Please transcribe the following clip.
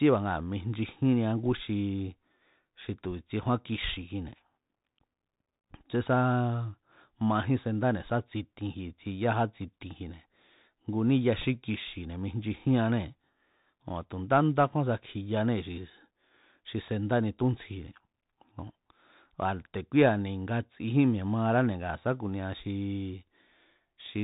yajtsíéba̱ mijnchijínia ngú xi xi tu̱ i̱tsiekjúán kixi̱kjine̱ tsensá majín sendáne̱ sa tsitin kji i̱tsie yá sá tsitin kjine̱ nguní ya xí kixi̱ne̱ mijnchjíannée̱ ngua̱ tu̱ nda ndásá kjuan kjine̱ yanée̱ xi sendáni túntsjine̱ kua̱ te̱ kúía̱ ni̱ ngatsijín mi̱e̱ maaráne̱ sá ku̱nia xi xi